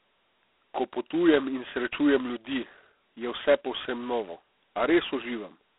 Ko potujem in srečujem ljudi, je vse povsem novo, a res uživam.